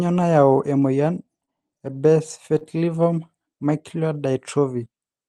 nayau e moyian e Best vitelliform macular dystrophy ?